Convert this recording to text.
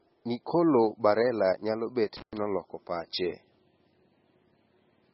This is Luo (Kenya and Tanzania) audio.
nicolo barella nyalo bet noloko pache